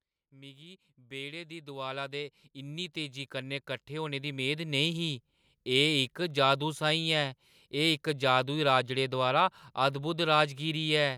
मिगी बेह्‌ड़े दी दोआला दे इन्नी तेजी कन्नै कट्ठे होने दी मेद नेईं ही, एह् इक जादू साहीं ऐ! एह् इक जादूई राजड़े द्वारा अद्भुत राजगीरी ऐ।